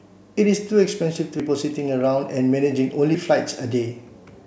it is too expensive to people sitting around and managing only flights a day